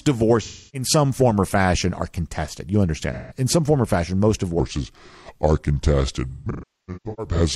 divorces some form or fashion are contested. You understand In some form or fashion, most divorces are contested. But Meriwether and Tharp has